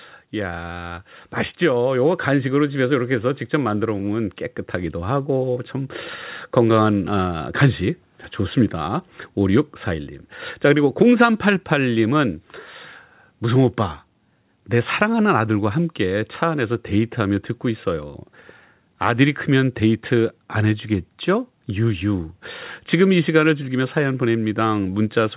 야 맛있죠? 요거 간식으로 집에서 이렇게 해서 직접 만들어 먹으면 깨끗하기도 하고, 참 건강한, 아, 간식. 자, 좋습니다. 5641님. 자, 그리고 0388님은 무성 오빠. 내 사랑하는 아들과 함께 차 안에서 데이트하며 듣고 있어요. 아들이 크면 데이트 안 해주겠죠? 유유. 지금 이 시간을 즐기며 사연 보냅니다. 문자